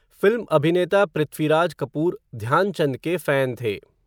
Film अभिनेता पृथ्वीराज कपूर, ध्यानचंद के fan थे.